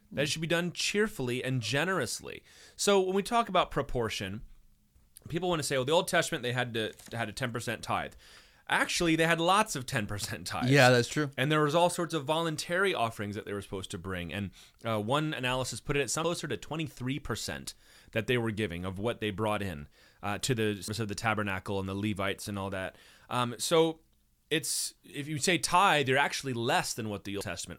That should be done cheerfully and generously. So when we talk about proportion, people want to say, well, the Old Testament they had to had a ten percent tithe." Actually, they had lots of 10% tithes. Yeah, that's true. And there was all sorts of voluntary offerings that they were supposed to bring. And uh, one analysis put it at something closer to 23% that they were giving of what they brought in uh, to the service of the tabernacle and the Levites and all that. Um, so it's if you say tie, they're actually less than what the Testament